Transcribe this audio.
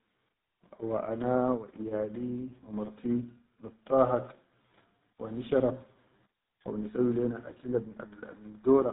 wa ana wa iyali wa marti nitdahahak, wa ni sharab wa ni sawwil akil al nidawra